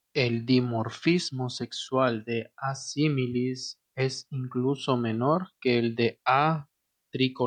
El dimorfismo sexual de "assimilis" es incluso menor que el de "A.